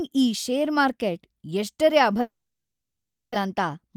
ಈ share market ಎಷ್ಟರೆ ಅಂತ